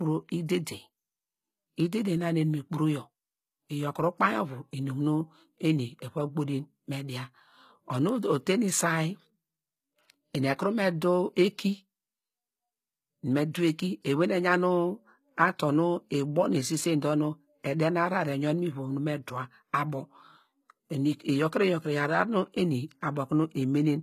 kpuro idedien, i dedein na nu eni me kporu yor iyor ukpain ovu inum nu eni eva gbo din me dia, onu ude otien nu isay, eni ekuru me daw eki, ewey nu eyan ator nu ebor esise dor na ede ahrar eyun mi ivom nu me duwa abor, iyorkre iyorkre iyor ahrar nu eni emenen